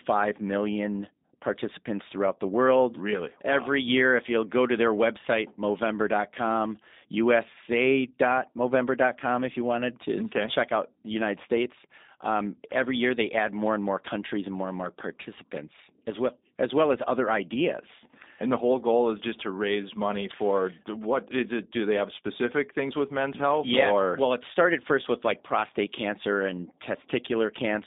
five million participants throughout the world. Really? Wow. Every year, if you'll go to their website, Movember.com, USA.Movember.com, if you wanted to okay. check out the United States. Um, every year, they add more and more countries and more and more participants as well as well as other ideas. And the whole goal is just to raise money for what is it? Do they have specific things with men's health? Yes. Or? Well, it started first with like prostate cancer and testicular cancer,